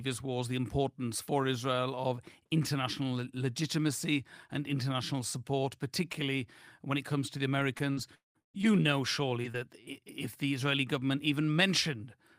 previous wars the importance for Israel of international legitimacy and international support, particularly when it comes to the Americans. You know, surely, that if the Israeli government even mentioned